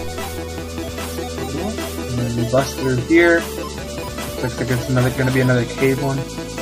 And then we bust through here. Looks like it's another gonna be another cave one.